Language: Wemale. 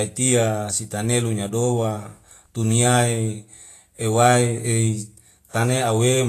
kaitia sitane lunya do wa tuni ae ewai eiz tana e awema'i